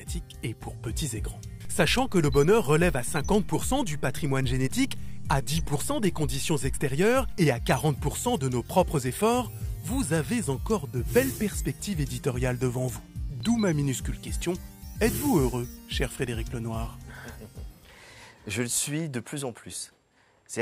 initiatique est pour petits et grands. Sachant que le bonheur relève à 50% du patrimoine génétique, à 10% des conditions extérieures et à 40% de nos propres efforts, vous avez encore de belles perspectives éditoriales devant vous. D'où ma minuscule question, êtes-vous heureux, cher Frédéric Lenoir Je le suis de plus en plus.